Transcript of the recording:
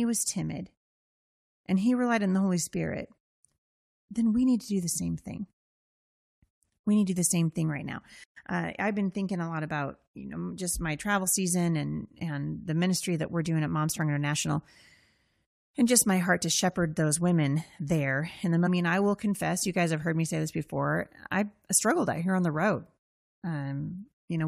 was timid and he relied on the Holy Spirit, then we need to do the same thing we need to do the same thing right now. Uh, I've been thinking a lot about you know just my travel season and and the ministry that we're doing at Momstrong International, and just my heart to shepherd those women there in the middle mean I will confess, you guys have heard me say this before. I struggled out here on the road. Um, you know,